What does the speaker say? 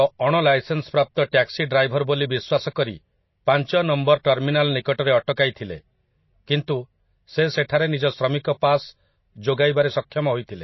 ଅଣଲାଇସେନ୍ସ୍ ପ୍ରାପ୍ତ taxi driver ବୋଲି ବିଶ୍ୱାସ କରି ପାଞ୍ଚ ନମ୍ବର ଟର୍ମିନାଲ୍ ନିକଟରେ ଅଟକାଇଥିଲେ, କିନ୍ତୁ ସେ ସେଠାରେ ନିଜ ଶ୍ରମିକ ପାସ୍ ଯୋଗାଇବାରେ ସକ୍ଷମ ହୋଇଥିଲେ